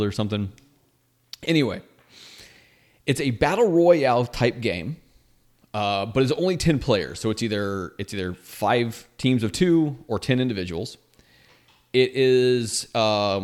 or something. Anyway, it's a battle royale type game, uh, but it's only 10 players. So it's either it's either five teams of two or 10 individuals. It is um,